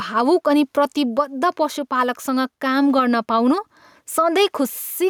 भावुक अनि प्रतिबद्ध पशुपालकसँग काम गर्न पाउनु सधैँ खुसीको